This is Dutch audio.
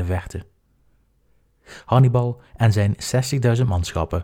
verte. Hannibal en zijn 60.000 manschappen,